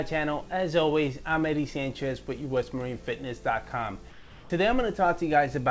channel. As always, I'm Eddie Sanchez with USMarineFitness.com. Today I'm going to talk to you guys